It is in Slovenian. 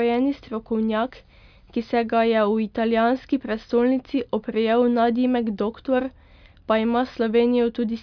rojeni strokovnjak, ki se ga je v italijanski prestolnici oprijel nadimek Doktor, pa ima Slovenijo tudi